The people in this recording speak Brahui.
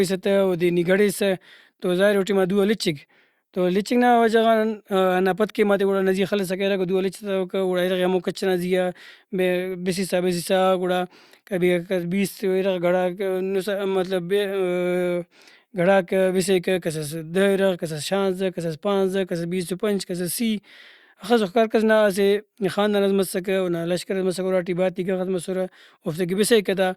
تہ اودے نی گڑیسہ تو ظاہرے او ٹائما دُو آ لچیک تو لچینگ نا وجہ غان ہندا پتکیماتے گڑا اونا زیہا خلسا کارکہ او دُو آ لچتوکہ گڑا اِرغ ئے ہمو کچ ئنا زیہا بسسا بسسا گڑا کبھی ہرکس بیست اِرغ گڑاکہ نساکہ مطلب بیغ گڑاکہ بسیکہ کسس دہ اِرغ کسس شانزدہ کسس پانزدہ کسس بیستُ پنچ کسس سی ہخسو ہر کس نا اسہ خاندان ئس مسکہ اونا لشکرئس مسکہ اُراٹی باتیک ہخس مسرہ اوفتیکہ بسیکہ تا